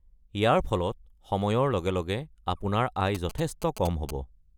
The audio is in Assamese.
ইয়াৰ ফলত সময়ৰ লগে লগে আপোনাৰ আয় যথেষ্ট কম হ’ব।